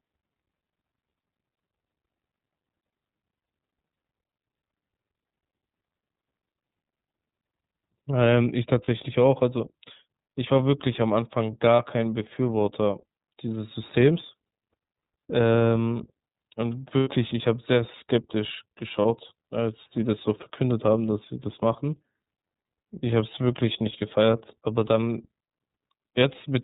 ähm, ich tatsächlich auch. Also ich war wirklich am Anfang gar kein Befürworter dieses Systems. Ähm, und wirklich, ich habe sehr skeptisch geschaut, als die das so verkündet haben, dass sie das machen. Ich habe es wirklich nicht gefeiert, aber dann Jetzt mit